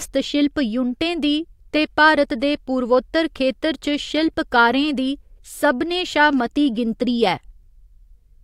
हत्थशिल्प यूनटें दी ते भारत दे पूर्वोत्तर खेतर च शिल्पकारें दी सभनें शा मती गिनती ऐ।